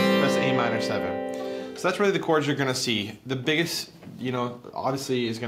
minor seven. So that's really the chords you're gonna see. The biggest, you know, obviously is gonna